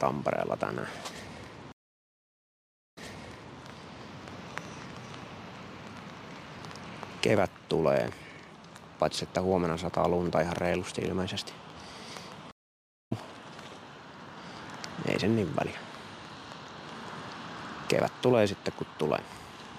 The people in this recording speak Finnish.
Tampereella tänään. Kevät tulee. Paitsi että huomenna sataa lunta ihan reilusti ilmeisesti. ei sen niin väliä. Kevät tulee sitten kun tulee.